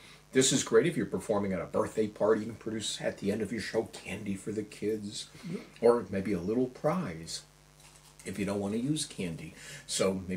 This is great if you're performing at a birthday party. You can produce at the end of your show candy for the kids or maybe a little prize if you don't want to use candy. So